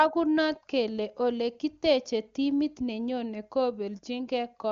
Tagunot kele Ole koteche timit nenyone kobelchinge